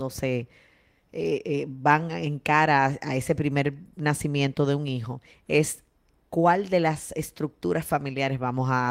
se eh, eh, van en cara a, ese primer nacimiento de un hijo es cuál de las estructuras familiares vamos a